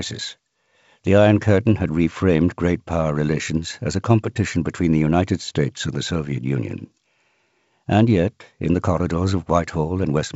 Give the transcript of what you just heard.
crisis. The Iron Curtain had reframed great power relations as a competition between the United States and the Soviet Union. And yet, in the corridors of Whitehall and